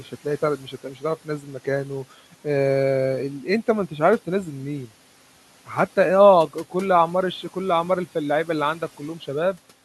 مش هتلاقي تعرف مش هت- مش هتعرف تنزل مكانه آه ال- انت ما انتش عارف تنزل مين حتى إيه، اه ك- كل اعمار الش... كل اعمار الف- اللعيبه اللي عندك كلهم شباب